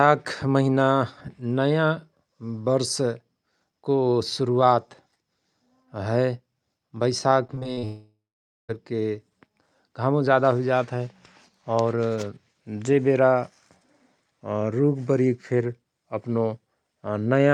महिना नयाँ बर्षको सुरुवात हय । बैसाखमे करके घामु जाधा हुईजात हय । और जे बेरा रुख बरिख फिर अपनो नयाँ